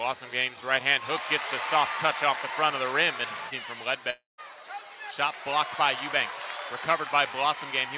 Blossomgame's right hand hook gets the soft touch off the front of the rim and from Ledbetter. Shot blocked by Eubanks. Recovered by Blossomgame. He